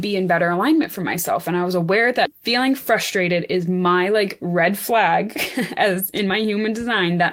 be in better alignment for myself and i was aware that feeling frustrated is my like red flag as in my human design that